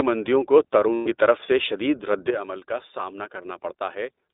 مندیوں کو ترون کی طرف سے شدید رد عمل کا سامنا کرنا پڑتا ہے،